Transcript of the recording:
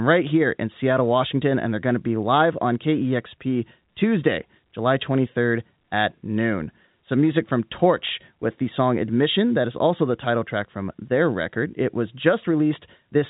right here in Seattle, Washington, and they're going to be live on KEXP Tuesday, July 23rd at noon. Some music from Torche with the song Admission, that is also the title track from their record. It was just released this